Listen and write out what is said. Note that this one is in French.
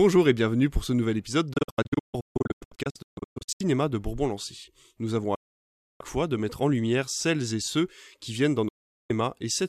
Bonjour et bienvenue pour ce nouvel épisode de Radio Borvo, le podcast de votre cinéma de Bourbon-Lancy. Nous avons fois de mettre en lumière celles et ceux qui viennent dans cinéma et cette